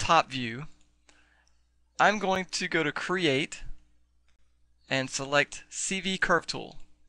top view. I'm going to go to Create and select CV Curve Tool.